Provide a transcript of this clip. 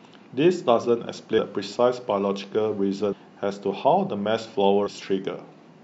this doesn't explain the precise biological reason as to how the mass flowering is triggered